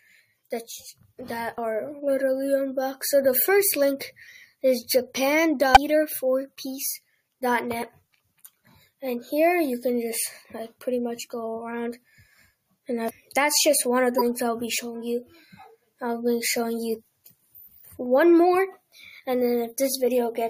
that that are literally unblocked. So the first link is japan.computersforpeace.net. And here you can just like pretty much go around and that's just one of the links I'll be showing you. I'll be showing you one more, and then if this video gets